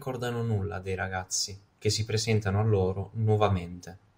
ricordano nulla dei ragazzi, che si presentano a loro nuovamente.